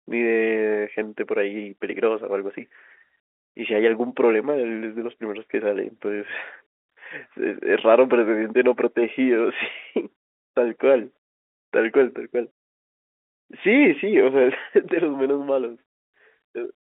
ni de gente por ahí peligrosa o algo así. Y si hay algún problema, él es de los primeros que sale. Entonces. Es, es es raro, pero se siente no protegido, sí. Tal cual, tal cual, tal cual. Sí, sí, o sea, es de los menos malos. Eh,